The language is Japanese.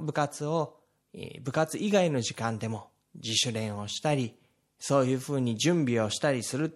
部活を、部活以外の時間でも自主練をしたり、そういうふうに準備をしたりするっ